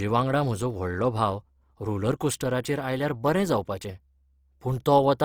वांगडा म्हजो व्हडलो भाव रोलर कोस्टराचेर आयल्यार बरें जावपाचें. पूण तो वता